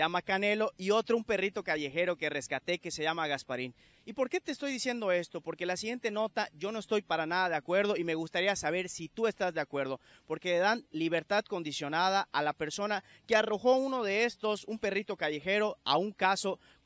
llama Canelo y otro un perrito callejero que rescaté que se llama Gasparín. ¿Y por qué te estoy diciendo esto? Porque la siguiente nota yo no estoy para nada de acuerdo y me gustaría saber si tú estás de acuerdo, porque le dan libertad condicionada a la persona que arrojó uno de estos, un perrito callejero, a un caso